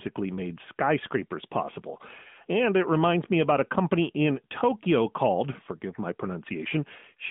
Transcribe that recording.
basically made skyscrapers possible. And it reminds me about a company in Tokyo called, forgive my pronunciation,